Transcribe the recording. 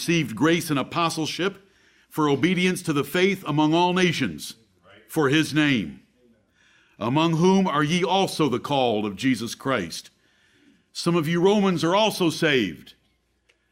received grace and apostleship for obedience to the faith among all nations for his name, among whom are ye also the called of Jesus Christ, some of you Romans are also saved,